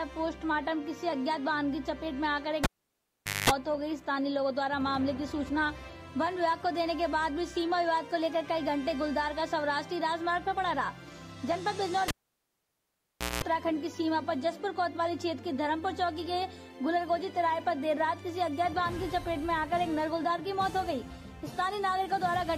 postmortem किसी अज्ञात वाहन की चपेट में आकर एक मौत हो गई स्थानीय लोगों द्वारा मामले की सूचना वन विभाग को देने के बाद भी सीमा विवाद को लेकर कई घंटे गुलदार का सब राष्ट्रीय राजमार्ग आरोप पड़ा रहा जनपद बिजनौर उत्तराखंड की सीमा पर जसपुर कोतवाली क्षेत्र की धर्मपुर चौकी के गुलरगोजी तिराए पर देर रात किसी अज्ञात वाहन की चपेट में आकर एक नरगुलदार की मौत हो गई स्थानीय नागरिकों द्वारा